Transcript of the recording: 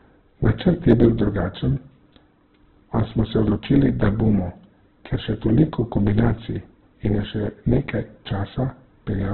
Načrt je bil drugačen, a smo se odločili, da bomo, ker je še toliko kombinacij in je še nekaj časa, peljali